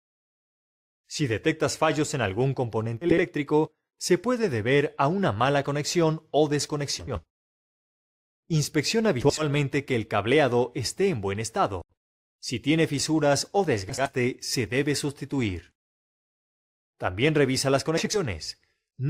Si detectas fallos en algún componente eléctrico, se puede deber a una mala conexión o desconexión. Inspecciona visualmente que el cableado esté en buen estado. Si tiene fisuras o desgaste, se debe sustituir. También revisa las conexiones.